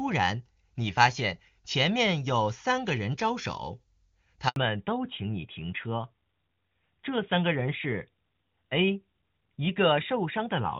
突然你发现前面有三个人招手，他们都请你停车。这三个人是：A，一个受伤的老